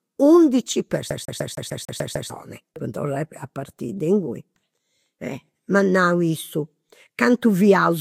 undici persone. Depu torrai a partiri de inguni. M'at nau issu, cantu